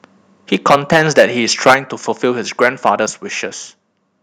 he contends that he is trying to fulfil his grandfather's wishes